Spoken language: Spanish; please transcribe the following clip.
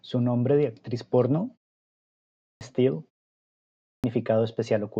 Su nombre de actriz porno, Steal, tiene significado especial